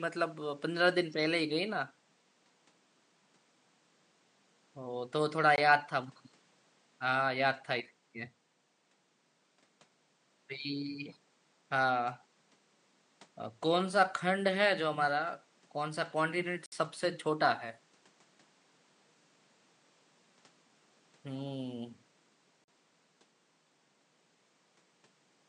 मतलब पंद्रह दिन पहले ही गई ना वो तो थोड़ा याद था मुझे। हाँ याद था इसलिए भी, हाँ अ, कौन सा खंड है जो हमारा कौन सा कॉन्टिनेंट सबसे छोटा है हम्म